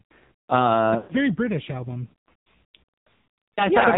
uh, very British album. Yeah, I yeah, thought of I